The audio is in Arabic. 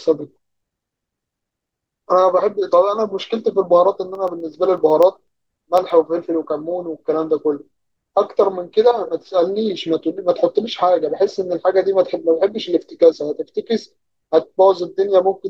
دي انا بحب طب انا مشكلتي في البهارات ان انا بالنسبه لي البهارات ملح وفلفل وكمون والكلام ده كله اكتر من كده ما تسالنيش ما تقولي ما تحطليش حاجه بحس ان الحاجه دي ما تحب ما بحبش الافتكاسه هتفتكس هتبوظ الدنيا ممكن